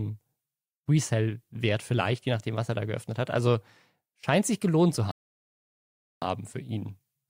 Resell-Wert vielleicht, je nachdem, was er da geöffnet hat. Also scheint sich gelohnt zu haben für ihn.